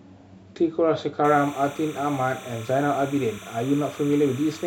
T Kulasekaram Atin Amat and Zainal Abidin are you not familiar with these